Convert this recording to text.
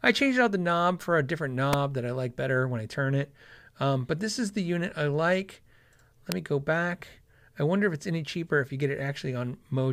I changed out the knob for a different knob that I like better when I turn it. Um, but this is the unit I like. Let me go back. I wonder if it's any cheaper if you get it actually on Mojo